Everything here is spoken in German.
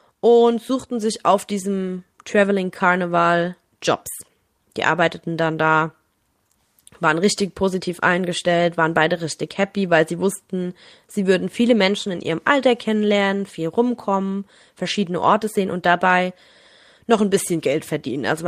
und suchten sich auf diesem Traveling Carnival Jobs. Die arbeiteten dann da, waren richtig positiv eingestellt, waren beide richtig happy, weil sie wussten, sie würden viele Menschen in ihrem Alter kennenlernen, viel rumkommen, verschiedene Orte sehen und dabei noch ein bisschen Geld verdienen. Also